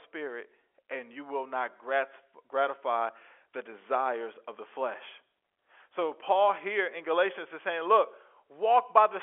Spirit, and you will not grat- gratify the desires of the flesh. So, Paul here in Galatians is saying, Look, walk by the